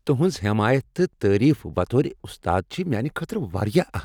تہنٛز حمایت تہٕ تعریف بطور استاد چھ میانہ خٲطرٕ واریاہ